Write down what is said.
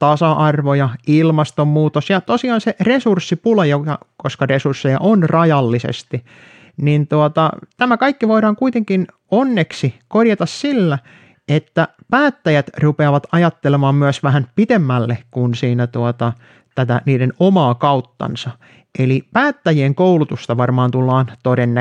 tasa-arvo ja ilmastonmuutos ja tosiaan se resurssipula, joka, koska resursseja on rajallisesti, niin tuota, tämä kaikki voidaan kuitenkin onneksi korjata sillä, että päättäjät rupeavat ajattelemaan myös vähän pidemmälle kuin siinä tuota, tätä niiden omaa kauttansa. Eli päättäjien koulutusta varmaan tullaan